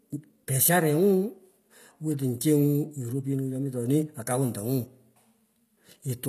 biashare nyu wetenyi cheng’o ropyeniku cho miteni akauntang’u